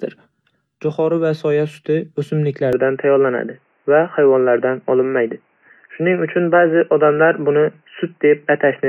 Jo'xori va soya suti o'simliklardan tayyorlanadi va hayvonlardan olinmaydi, shuning uchun ba'zi odamlar buni "sut" deb atashni